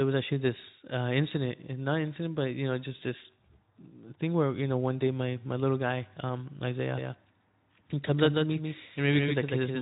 was actually this uh, incident, not incident, but you know, just this thing where you know one day my my little guy um, Isaiah. He comes up to me, and maybe because I kissed his,